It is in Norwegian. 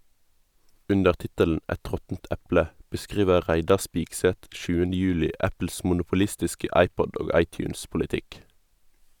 Under tittelen "Et råttent eple" beskriver Reidar Spigseth 7. juli Apples monopolistiske iPod- og iTunes-politikk.